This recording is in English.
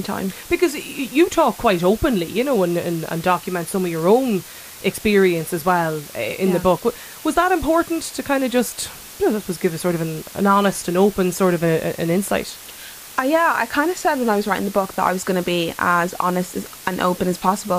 time. Because you talk quite openly, you know, and, and, and document some of your own experience as well eh, in yeah. the book. Was that important to kind of just, I suppose, give a sort of an, an honest and open sort of a, an insight? Uh, yeah, I kind of said when I was writing the book that I was going to be as honest as, and open as possible.